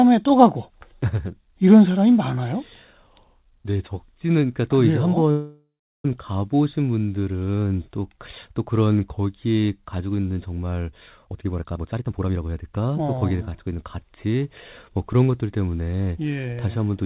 다음에 또 가고 이런 사람이 많아요. 네, 적지는 그러니까 또 이제 한 번 가보신 분들은 또또 또 그런 거기에 가지고 있는 정말 어떻게 말랄까뭐 짜릿한 보람이라고 해야 될까 어. 또 거기에 가지고 있는 가치 뭐 그런 것들 때문에 예. 다시 한 번 또